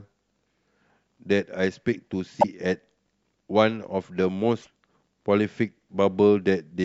that I speak to see as one of the most prolific bubble that